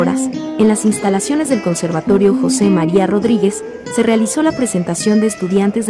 horas, en las instalaciones del Conservatorio José María Rodríguez, se realizó la presentación de estudiantes